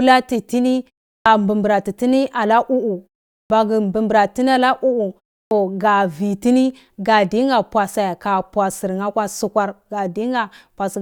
bulati tini ko ga mbu mburatitini akwa oho bagu mbrotini la ohu toh ga vwi tini ka dunga kwosai surnai akwa sukwar go